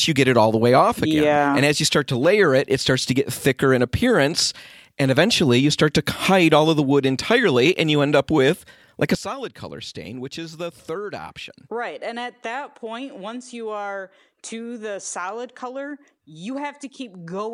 you get it all the way off again. Yeah. And as you start to layer it, it starts to get thicker in appearance, and eventually you start to hide all of the wood entirely, and you end up with like a solid color stain, which is the third option. Right. And at that point, once you are to the solid color, you have to keep going